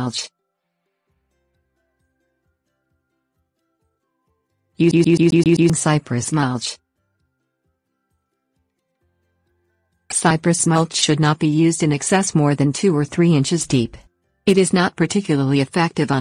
mulch. using cypress mulch. Cypress mulch should not be used in excess more than 2 or 3 inches deep. It is not particularly effective on